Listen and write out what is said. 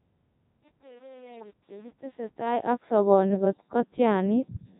kikitebegei kityo kitese tai ak soboni kot ko tianit.